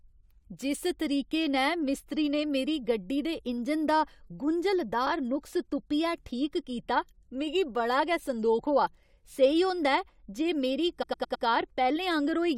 जिस तरीके नै मिस्त्री ने मेरी गड्डी दे इंजन दा गुंझलदार नुक्स तुप्पियै ठीक कीता, मिगी बड़ा गै संदोख होआ। सेही होंदा ऐ जे मेरी कार पैह्लें आंह्गर होई